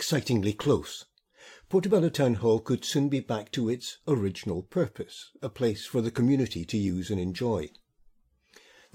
excitingly close. Portobello Town Hall could soon be back to its original purpose, a place for the community to use and enjoy. The